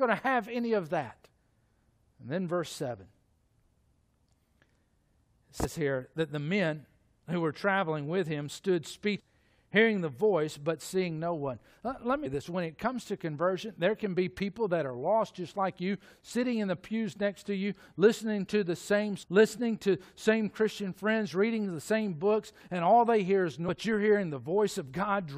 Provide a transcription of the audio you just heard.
going to have any of that and then verse 7 says here that the men who were traveling with him stood speechless hearing the voice but seeing no one. Let me this when it comes to conversion, there can be people that are lost just like you, sitting in the pews next to you, listening to the same listening to same Christian friends, reading the same books, and all they hear is but you're hearing the voice of God